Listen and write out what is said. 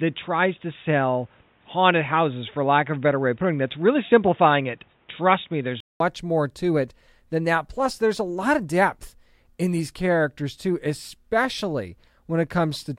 that tries to sell haunted houses, for lack of a better way of putting it. That's really simplifying it. Trust me, there's much more to it than that. Plus, there's a lot of depth in these characters, too, especially when it comes to